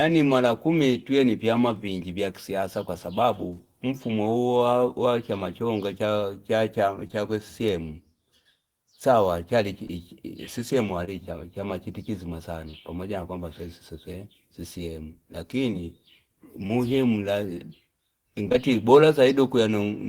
yaan mara kumi tuye ni vyama vingi vya kisiasa kwasababu mfumo uwa wachama chongochakwe ccm sawa chali ichi ichi ccm wali chama chizipe chizima sana Pamoja kwamba sweswe ccm lakini umuhimu lazima ngati bora zaidi ukuya ni